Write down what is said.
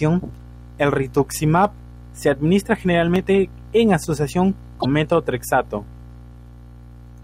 el rituximab se administra generalmente en asociación con metotrexato.